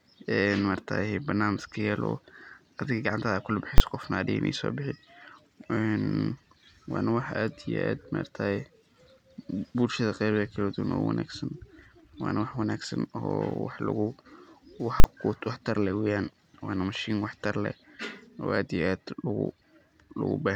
ee banan iska yalo oo adiga gacanta kulabaxaysid qofna andahenin iso bixi waan wa wax ad iyo ad marakatye bulshada qebehed kaladuwan uga wanagsan wana wa wax wangsan oo wax tar leeh weyan nolasha u wax tar leeh oo aad iyo aad loga